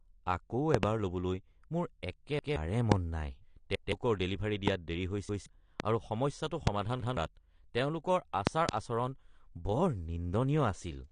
আকৌ এবাৰ ল’বলৈ মোৰ একেবাৰে মন নাই। তেওঁলোকৰ ডেলিভাৰী দিয়াত দেৰি হৈছিল আৰু সমস্যাটো সমাধান কৰাত তেওঁলোকৰ আচাৰ-আচৰণ বৰ নিন্দনীয় আছিল।